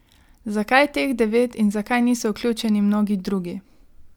Zakaj teh devet in zakaj niso vključeni mnogi drugi?